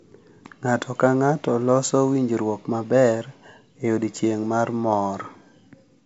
Ng’ato ka ng’ato loso winjruok maber e odiochieng' mar mor.